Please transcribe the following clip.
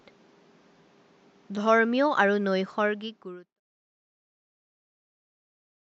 ধৰ্মীয় আৰু নৈসৰ্গিক গুৰুত্বপূৰ্ণ স্থানবোৰ দৰ্শন কৰে